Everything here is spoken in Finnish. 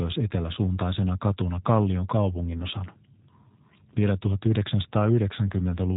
pohjois-eteläsuuntaisena katuna Kallion kaupunginosan – vielä 1990-luvun